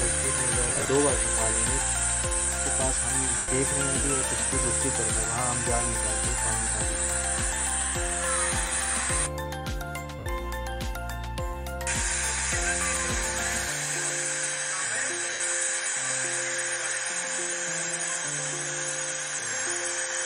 मना दो बार छुपा लेंगे उसके पास हम देख रहे हैं कि वो कर रहे हैं वहाँ हम जा नहीं पाते